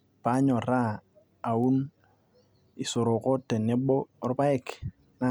panyorraa aun isoroko tenebo orpayek